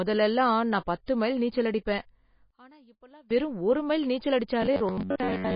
முதல்ல எல்லாம் நான் பத்து மைல் நீச்சல் அடிப்பேன், ஆனா இப்பெல்லாம் வெறும் ஒரு மைல் நீச்சல் அடிச்சாலே ரொம்ப டயர்டாயிடுது.